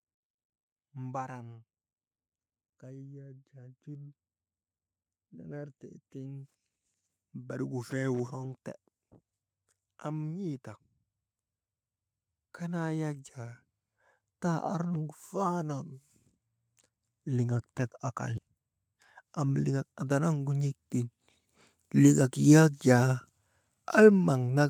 mbaran kay yak jaa lel ner nanar tee tiŋ barigu fee woroŋte, am n̰ee ta kanaa yak jaa taa arnu faanan liŋak tek akay am liŋak andanavgu n̰ek tiŋ, liŋak yak jaa almaŋ nak